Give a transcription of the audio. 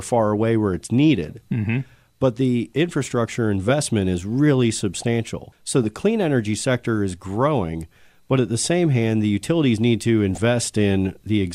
far away where it's needed. Mm-hmm. But the infrastructure investment is really substantial. So the clean energy sector is growing, but at the same hand, the utilities need to invest in the